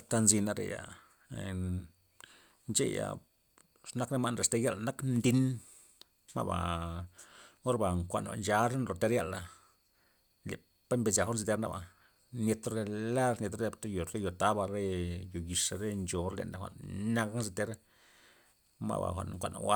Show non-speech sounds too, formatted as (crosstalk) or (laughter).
ta nzina teya (hesitation) ncheya, ze nak re ma' ta naxte yal nak mdin' ma'ba orba nkuan jwa'n nchaar nryoter yala', le pa mbes yagor nzyter naba, nyet relar nyet re yo- yo taba re yo yixa' chon lena' niaga nzyter ma'na nkuan jwa'n